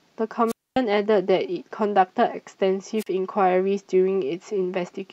the commission added that it conducted extensive inquiries during its investigations